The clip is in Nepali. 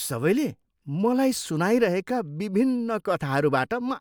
सबैले मलाई सुनाइरहेका विभिन्न कथाहरूबाट म